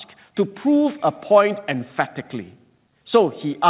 to prove a point emphatically. So he